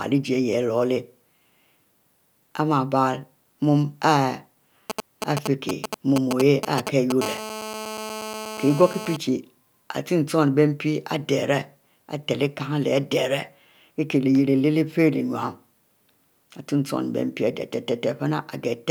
leh jie ihieh luleh ari mie biele mu ari fie kieh muieh hieh kie wuleh kieghkiepie chie |chie-chune biempi adeh ari telokie nne leh adeh ari kie lyieh ileh lehfienu, ichie-chu ni mpi adeh teh-tehiel fine na, igeh